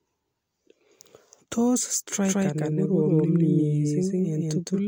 Tos striker nekorom ni missing eng tugul?